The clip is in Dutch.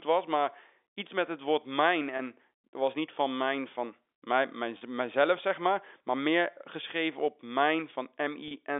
was, maar iets met het woord mijn. En het was niet van mijn van mij, mijn, mijzelf, zeg maar. Maar meer geschreven op mijn van M-I-N-E